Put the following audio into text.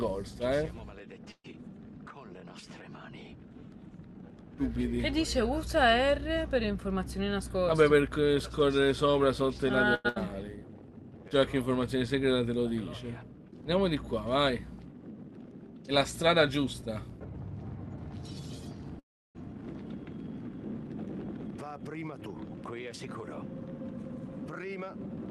corsa, eh. stupidi. E dice usa R per informazioni nascoste. Vabbè, per scorrere sopra, sotto i ah. laterali. Cioè che informazioni segrete te lo dice. Andiamo di qua, vai. È la strada giusta. Va prima tu, qui è sicuro. Prima